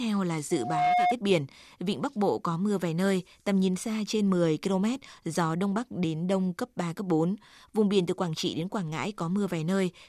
theo là dự báo thời tiết biển. Vịnh Bắc Bộ có mưa vài nơi, tầm nhìn xa trên 10 km, gió Đông Bắc đến Đông cấp 3, cấp 4. Vùng biển từ Quảng Trị đến Quảng Ngãi có mưa vài nơi,